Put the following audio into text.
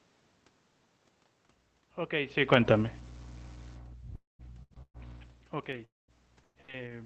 Ok, sí, cuéntame. Ok, eh,